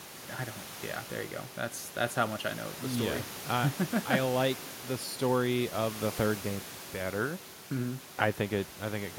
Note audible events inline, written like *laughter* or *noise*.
I don't. Yeah, there you go. That's that's how much I know the story. Yeah. I *laughs* like the story of the third game better. Mm-hmm. I think it. I think it